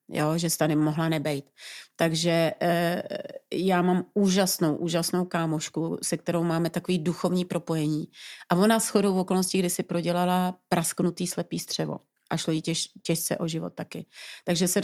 jo, že se tady mohla nebejt. Takže e, já mám úžasnou, úžasnou kámošku, se kterou máme takový duchovní propojení. A ona shodou v okolností, kdy si prodělala prasknutý slepý střevo a šlo jí těž, těžce o život taky. Takže se